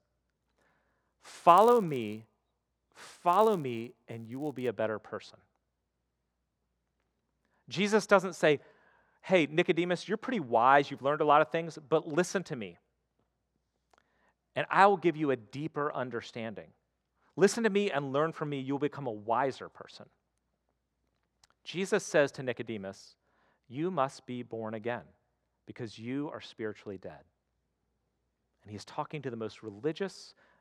Follow me, follow me, and you will be a better person. Jesus doesn't say, Hey, Nicodemus, you're pretty wise, you've learned a lot of things, but listen to me, and I will give you a deeper understanding. Listen to me and learn from me, you'll become a wiser person. Jesus says to Nicodemus, You must be born again because you are spiritually dead. And he's talking to the most religious,